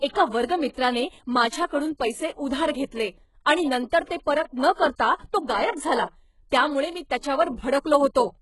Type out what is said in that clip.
एका वर्गमित्राने माझ्याकडून पैसे उधार घेतले आणि नंतर ते परत न करता तो गायब झाला, त्यामुळे मी त्याच्यावर भडकलो होतो.